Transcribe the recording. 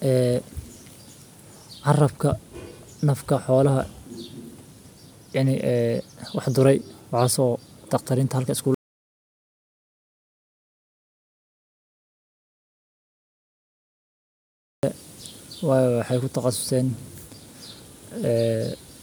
ee carabka nafka xoolaha. Ya'ni, eh, waxa duray wacsoo taqtarinta halka iskuulimaadayn oo ay wax ku takhasusayn, eh,